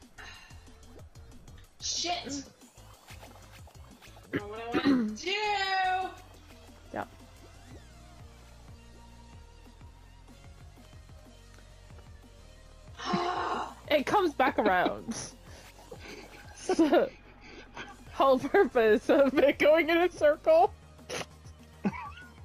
Shit! Mm. what I want to do! Jump. it comes back around. the whole purpose of it going in a circle.